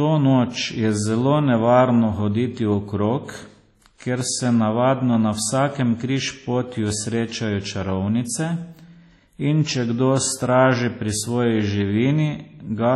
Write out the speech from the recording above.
To noč je zelo nevarno hoditi okrog, ker se navadno na vsakem križpotju srečajo čarovnice, in če kdo straži pri svoji živini, ga